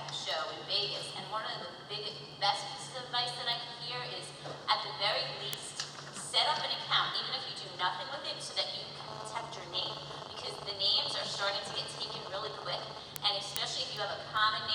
something so that you can protect your name because the names are starting to get taken really quick. And especially if you have a common